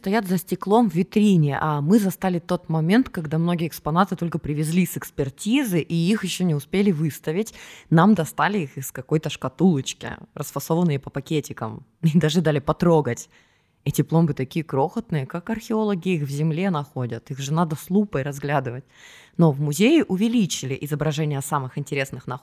стоят за стеклом в витрине, а мы застали тот момент, когда многие экспонаты только привезли с экспертизы, и их еще не успели выставить. Нам достали их из какой-то шкатулочки, расфасованные по пакетикам, и даже дали потрогать. Эти пломбы такие крохотные, как археологи их в земле находят. Их же надо с лупой разглядывать. Но в музее увеличили изображение самых интересных